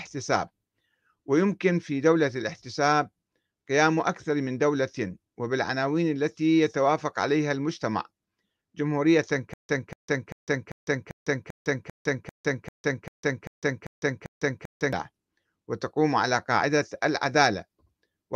الاحتساب ويمكن في دولة الاحتساب قيام أكثر من دولة وبالعناوين التي يتوافق عليها المجتمع جمهورية كانت الله وتقوم على قاعدة العدالة